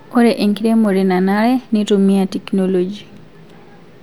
Ore enkiremore nanare nitumia teknoloji